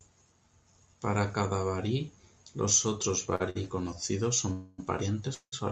Para cada barí, los otros barí conocidos son parientes o